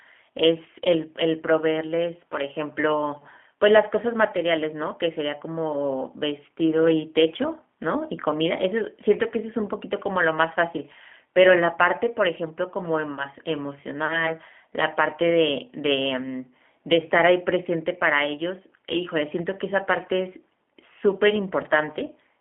Es el, el proveerles, por ejemplo, pues las cosas materiales, ¿no? Que sería como vestido y techo, ¿no? Y comida. Eso, siento que eso es un poquito como lo más fácil. Pero la parte, por ejemplo, como emas- emocional, la parte de, de, mm, de estar ahí presente para ellos. E, híjole, siento que esa parte es súper importante